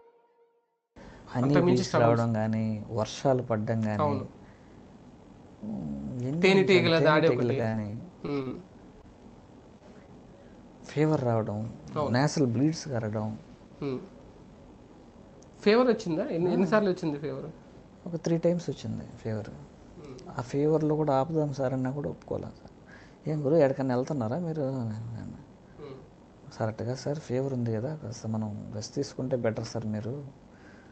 honey రావడం కానీ వర్షాలు పడడం కానీ తేనెటీగల దాడి కానీ ఫీవర్ రావడం నేసల్ బ్లీడ్స్ కరగడం ఫీవర్ వచ్చిందా ఎన్ని ఎన్నిసార్లు వచ్చింది ఫీవర్ ఒక త్రీ టైమ్స్ వచ్చింది ఫీవర్ ఆ ఫీవర్లో కూడా ఆపుదాం సార్ అన్నా కూడా ఒప్పుకోలేం సార్ ఏం గురు ఎక్కడికన్నా వెళ్తున్నారా మీరు కరెక్ట్గా సార్ ఫీవర్ ఉంది కదా కాస్త మనం రెస్ట్ తీసుకుంటే బెటర్ సార్ మీరు